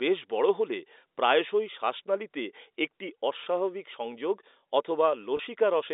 বেশ বড় হলে, প্রায়শই শ্বাসনালীতে একটি অস্বাভাবিক সংযোগ অথবা লসিকারসের